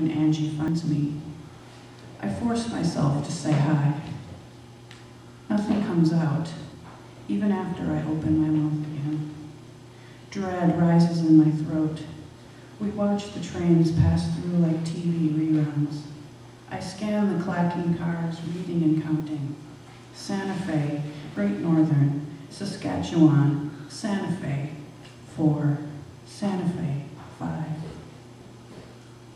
when Angie finds me. I force myself to say hi. Nothing comes out, even after I open my mouth again. Dread rises in my throat. We watch the trains pass through like TV reruns. I scan the clacking cars, reading and counting. Santa Fe, Great Northern, Saskatchewan, Santa Fe, four, Santa Fe, five.